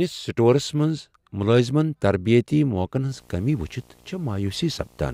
stores منٛز ملٲزمن تربیتی موقعن ہٕنٛز کٔمی وُچھِتھ چھےٚ مایوُسی سپدان